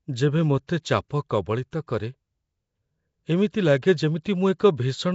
ଯେବେ ମୋତେ ଚାପ କବଳିତ କରେ, ଏମିତି ଲାଗେ ଯେମିତି ମୁଁ ଏକ ଭୀଷଣ